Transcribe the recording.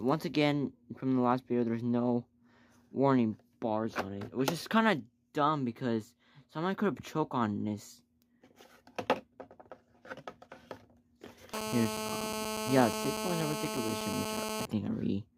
once again, from the last video, there's no warning bars on it, which is kind of dumb because someone could have choked on this Here's, um, yeah, six points of articulation, which are, I think I already,